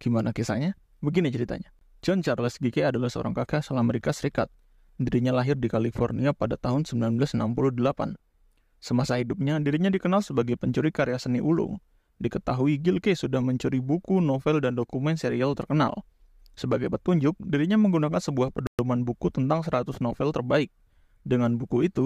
Gimana kisahnya? Begini ceritanya. John Charles Gike adalah seorang kakek asal Amerika Serikat. Dirinya lahir di California pada tahun 1968. Semasa hidupnya, dirinya dikenal sebagai pencuri karya seni ulung. Diketahui Gilke sudah mencuri buku, novel, dan dokumen serial terkenal. Sebagai petunjuk, dirinya menggunakan sebuah pedoman buku tentang 100 novel terbaik. Dengan buku itu,